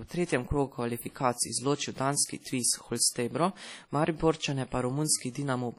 v tretjem krogu kvalifikacij izločil danski Tvis Holstebro, Mariborčane pa romunski Dinamo